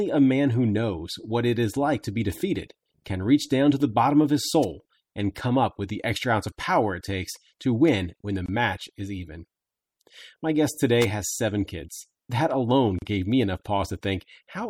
a man who knows what it is like to be defeated can reach down to the bottom of his soul and come up with the extra ounce of power it takes to win when the match is even. My guest today has seven kids. That alone gave me enough pause to think, how